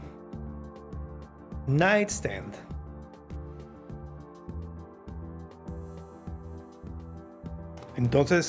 Nightstand. Entonces